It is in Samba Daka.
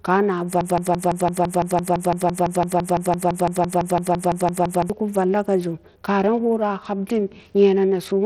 ka nan valle valla ka jum karan wora a hamden yenen neso